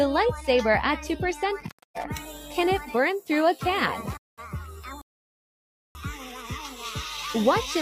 The lightsaber at 2% Can it burn through a can? What should